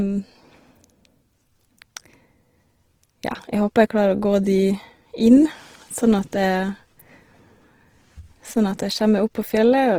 Ja, jeg håper jeg klarer å gå de inn sånn at sånn at jeg kjem meg opp på fjellet